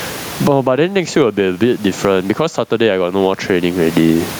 no but then next year there will be a bit different because Saturday I have no more training already